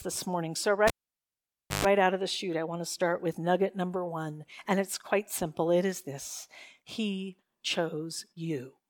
this morning. So right right out of the chute, I want to start with nugget number 1, and it's quite simple. It is this. He chose you.